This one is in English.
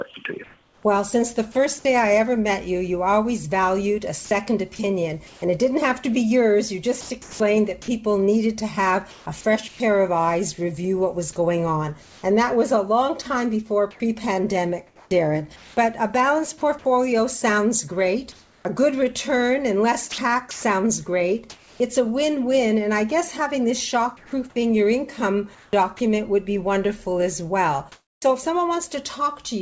to you. Well, since the first day I ever met you, you always valued a second opinion. And it didn't have to be yours. You just explained that people needed to have a fresh pair of eyes review what was going on. And that was a long time before pre pandemic, Darren. But a balanced portfolio sounds great. A good return and less tax sounds great. It's a win win, and I guess having this shock proofing your income document would be wonderful as well. So, if someone wants to talk to